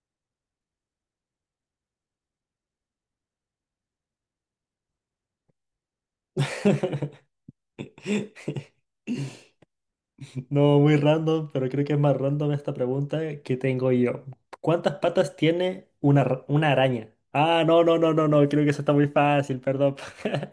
No, muy random, pero creo que es más random esta pregunta que tengo yo. ¿Cuántas patas tiene una, ra- una araña? Ah, no, no, no, no, no, creo que eso está muy fácil, perdón.